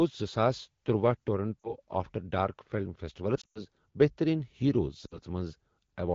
زٕساس تٔروَہ Toronto after dark film فیسٹیولَس منٛز بہترین ہیرو زٲژ منٛز ایوارڈ